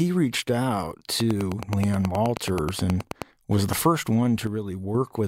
he reached out to Leon Walters and was the first one to really work with